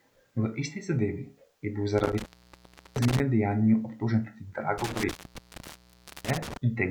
V isti zadevi je bil kaznivem dejanju obtožen tudi Drago